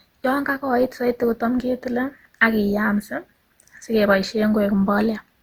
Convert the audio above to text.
yon kagoit saiti kotam ketile ak kiyamsi sigeboisien koik mbolea